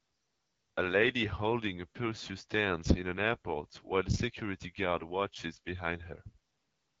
A lady holding a purse stands in an airport while a security guard watches behind her.